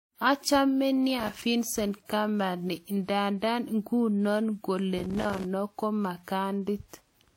Achame nia Vincent kompany ndadan igunano kole nano ko makadit